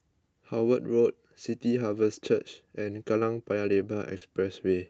Howard Road City Harvest Church and Kallang Paya Lebar Expressway